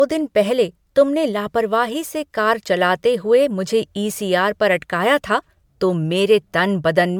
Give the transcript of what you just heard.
दिन पहले तुमने लापरवाही से कार चलाते हुए मुझे ईसीआर पर अटकाया था, तो मेरे तन बदन